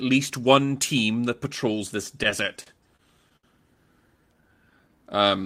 least one team that patrols this desert. Um,